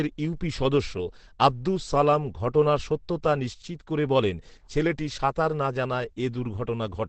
UP সদস্য আব্দুস সালাম ঘটনার সত্যতা নিশ্চিত করে বলেন, ছেলেটি সাঁতার না জানায় এ দুর্ঘটনা